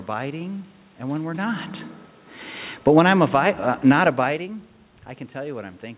abiding and when we're not. But when I'm avi- uh, not abiding, I can tell you what I'm